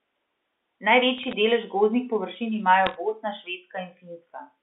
Največji delež gozdnih površin imajo Bosna, Švedska in Finska.